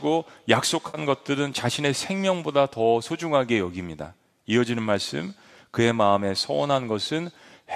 약속한 것들은 자신의 생명보다 더 소중하게 여깁니다. 이어지는 말씀 그의 마음에 서원한 것은